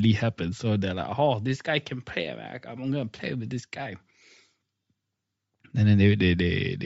happens. So they're like, oh, this guy can play. Man. I'm gonna play with this guy. And then they, they they